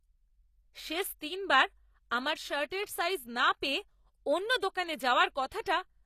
শেষ তিনবার আমার শার্টের সাইজ না পেয়ে অন্য দোকানে যাওয়ার কথাটা